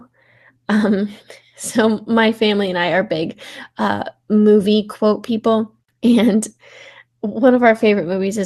Um, so, my family and I are big uh, movie quote people. And one of our favorite movies is